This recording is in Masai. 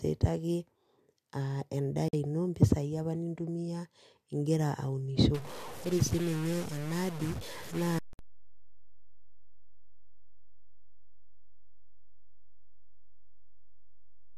compensate edaa ino mpisai apa nintumia igira aunisho ore sii ninye ena asdi